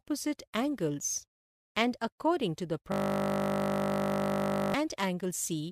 opposite angles and according to the and angle C